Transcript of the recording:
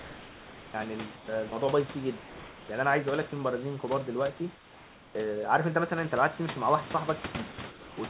مثلا يعني الموضوع بايظ فيه جدا يعني انا عايز اقول لك في مبرمجين كبار دلوقتي آه، عارف انت مثلا انت لو قعدت تمشي مع واحد صاحبك كتير